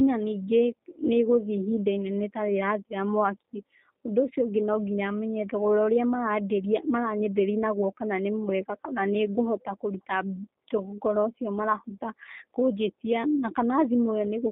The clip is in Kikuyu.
nginya nyingĩ nĩĩgũthiĩ ihinda inene ĩtarĩ ĩrathira mwaki. ũndũ ũcio ũngĩ nonginya menye kana thogora ũrĩa maranyenderia naguo kana nĩmwega kana nĩngũhota kũruta mbeca icio marahota kũnjĩtia na kana thimũ ĩo